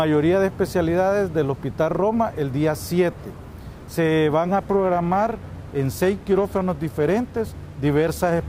mayoría de especialidades del Hospital Roma el día 7. Se van a programar en seis quirófanos diferentes diversas